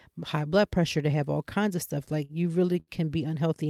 high blood pressure. They have all kinds of stuff. Like you really can be unhealthy